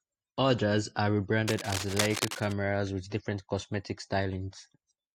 Others are rebranded as Leica cameras with different cosmetic stylings.